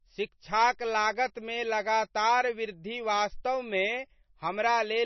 शिक्षाक लागतमे लगातार वृद्धि वास्तवमे हमरालेल